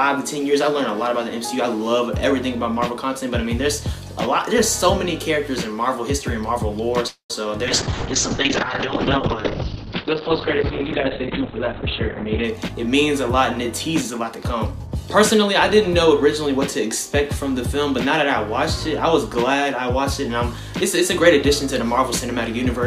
five to ten years. I learned a lot about the MCU. I love everything about Marvel content, but I mean, there's a lot. There's so many characters in Marvel history and Marvel lore. So there's just some things that I don't know, but those post-credit scenes, you gotta stay tuned for that for sure. I mean, it, it means a lot and it teases a lot to come. Personally, I didn't know originally what to expect from the film, but now that I watched it, I was glad I watched it, and I'm, it's, it's a great addition to the Marvel Cinematic Universe.